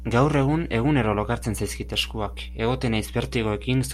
Gaur egun egunero lokartzen zaizkit eskuak, egoten naiz bertigoekin,